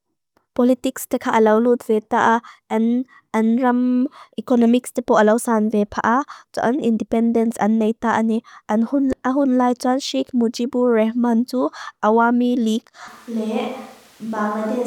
politics teka alaw lut veta. An, an ram economics tepo alaw san veta. A, tuan independence an neta ani. An hun, ahun lai tuan Sheikh Mujibur Rahman tu. Awami League le Bangladesh.